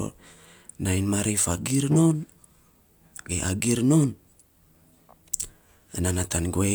ror. Nainy marei fagir non ge agir ai nana tan guei